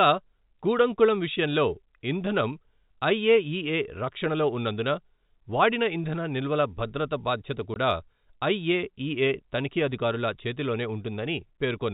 కూడంకుళం విషయంలో ఇంధనం ఐఏఇఏ రక్షణలో ఉన్నందున, వాడిన ఇంధన నిల్వల భద్రత బాధ్యత కూడా ఐఏఇఏ తనిఖీ అధికారుల చేతిలోనే ఉంటుందని పేర్కొన్నారు.